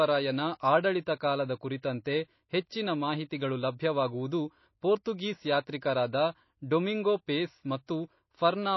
ದೇವರಾಯನ ಆಡಳಿತ ಕಾಲದ ಕುರಿತಂತೆ ಹೆಚ್ಚಿನ ಮಾಹಿತಿಗಳು ಲಭ್ಯವಾಗುವುದು, ಪೋರ್ತುಗೀಸ್ ಯಾತ್ರಿಕರಾದ ಡೊಮಿಂಗೋ ಪೇಸ್ ಮತ್ತು ಫರ್ನಾವೊ